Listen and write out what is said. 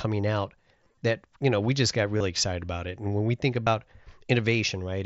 coming out that, you know, we just got really excited about it. And when we think about innovation, right,